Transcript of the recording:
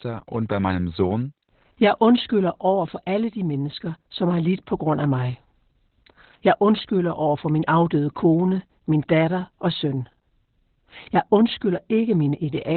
und bei meinem Sohn. Jeg undskylder over for alle de mennesker, som har lidt på grund af mig. Jeg undskylder over for min afdøde kone, min datter og søn. Jeg undskylder ikke mine idealer,